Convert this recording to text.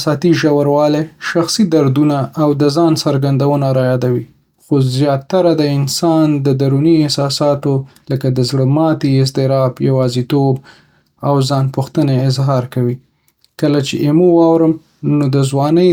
احساساتي ژوروالی، شخصي دردونه، او د ځان څرګندونه رايادوي. خو زیاتره د انسان د دروني احساساتو لکه د زړ‌ه‌ماتي، اضطراب، یوازیتوب، او ځان ‌پوښتنه اظهار کوي. کله چې ایمو واورم، نو د ځوانۍ